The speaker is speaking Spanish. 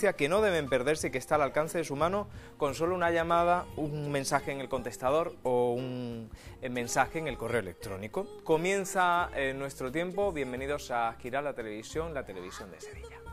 que no deben perderse y que está al alcance de su mano con solo una llamada, un mensaje en el contestador o un eh, mensaje en el correo electrónico. Comienza eh, nuestro tiempo, bienvenidos a Girar la Televisión, la televisión de Sevilla.